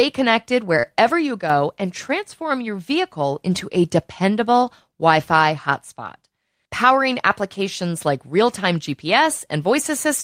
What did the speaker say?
connected wherever you go and transform your vehicle into a dependable Wi-Fi hotspot. Powering applications like real-time GPS and voice assistant